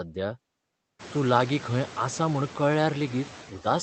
सध्या, तूं लागीं खंय आसा म्हूण कळ्ळ्यार लेगीत उदास